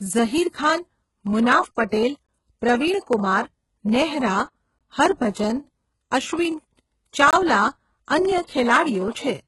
ઝહિરખાન, મુનાફ પટેલ, પ્રવીણ કુમાર, નેહરા, હરભજન, અશ્વીન, ચાવલા અન્ય ખેલાડીઓ છે.